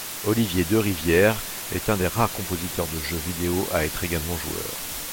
Olivier Derivière est un des rares compositeurs de jeux vidéo à être également joueur.